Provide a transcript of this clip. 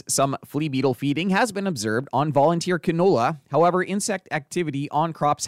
some flea beetle feeding has been observed on volunteer canola. However, insect activity on crops